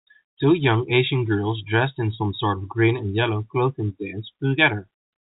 Two young Asian girls dressed in some sort of green and yellow clothing dance together.